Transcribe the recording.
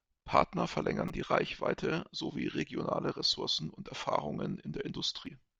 Partner verlängern die Reichweite sowie regionale Ressourcen und Erfahrungen in der Industrie.